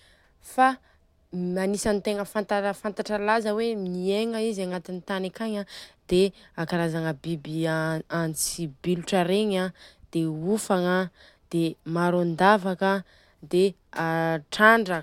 Fa agnisany tegna fantatra laza hoe miegna izy agnatin'ny tany akagny an dia karazagna biby antsibilotra regny an dia ofagna dia maroandavaka dia a trandraka.